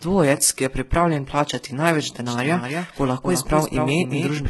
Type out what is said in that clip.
Dvojec, ki je pripravljen plačati največ denarja, bo lahko izbral ime in družbeni